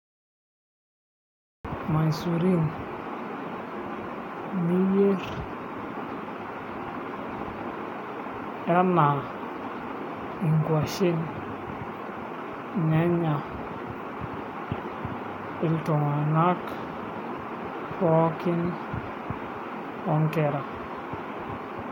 maisurin niyierr enaa nkuashen nenya iltung'anak pookin oonkera.